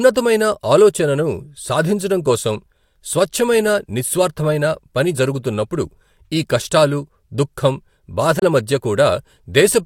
ఉన్నతమైన ఆలోచనను సాధించడం కోసం, స్వచ్ఛమైన నిస్వార్ధమైన పని జరుగుతున్నప్పుడు, ఈ కష్టాలు, దుఖం, బాధల మధ్య కూడా దేశ